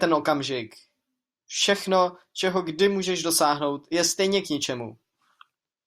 ten okamžik! Všechno, čeho kdy můžeš dosáhnout, je stejně k ničemu!